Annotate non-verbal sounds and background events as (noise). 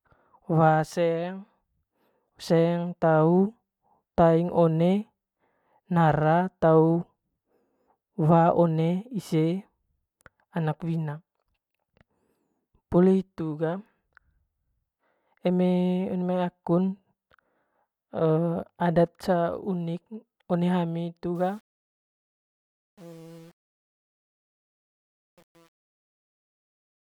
wa seng tau teing one nara tau wa one ise anak wina poli hitu ga eme one mai akun (hesitation) adat ce unik one hami hitu ga (hesitation) eme wu'at wa'i